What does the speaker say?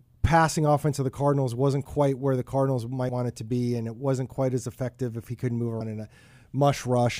passing offense of the Cardinals wasn't quite where the Cardinals might want it to be, and it wasn't quite as effective if he couldn't move around and a mush rush